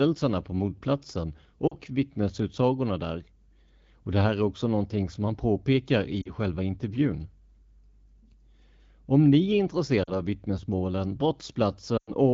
händelserna på mordplatsen och vittnesutsagorna där. Och det här är också någonting som han påpekar i själva intervjun. Om ni är intresserade av vittnesmålen, brottsplatsen och